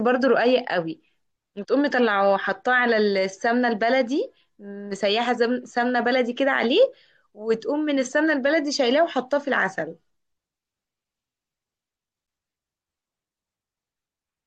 برضو رقيق قوي وتقوم مطلعه وحطاه على السمنة البلدي مسيحة زم- سمنة بلدي كده عليه وتقوم من السمنة البلدي شايلاه وحطاه في العسل